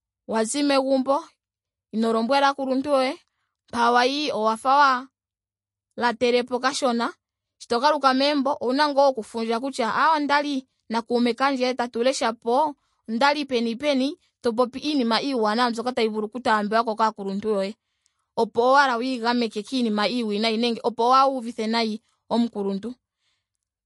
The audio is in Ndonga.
wa zi megumbo. ino lombwela aakuluntu yoye. mpa wayi owa fa wa latele po kashona. sho ta galuka megumbo owuna ngaa okufundja kutya aaye ondali na kuume kandje tatu lesha po. ondali peni peni. to popi iinima iiwanawa mbyoka tayi vulu oku taambiwa ko kaakuluntu yoye. Opo owala wiigameke kiinima iiwinayi nenge opo waa uvithe nayi omukuluntu.